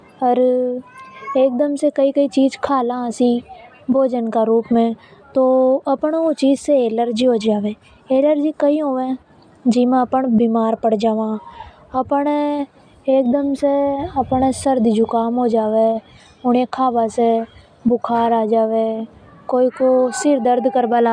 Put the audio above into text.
और कभी कभी कावा तो अपन ए एलर्जी हो जावे। जीके कारण अपन बीमार पड़ जावा। एलर्जी के कारण सर दर्द, जुकाम, पेट दर्द ऐसी घणी सारी बीमारियां हो जावे। कोई कोई य सब्जी से भी एलर्जी होवे तो कभी कभी उन सब्जी ए का लेवे तो उन्हें उल्टी हो जावे।